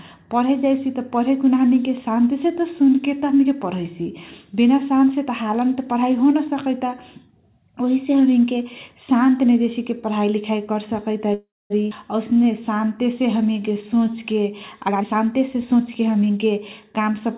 नपढे जाइसी त परेखुना त शान्त से त सुन्ने के रहसी हालामे पढाई हुन सकैता । उही से हमिङ के शान्त जैसे कि पढाइ सोच पढाइ लेखाई करसकै तारी शान्त से हमिङ्ग के सोचे के हामी के काम सबकर